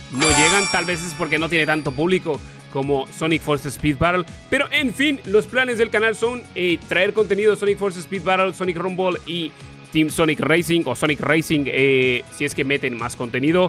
no llegan. Tal vez es porque no tiene tanto público como Sonic Force Speed Battle. Pero en fin, los planes del canal son eh, traer contenido Sonic Force Speed Battle, Sonic Rumble y Team Sonic Racing o Sonic Racing eh, si es que meten más contenido.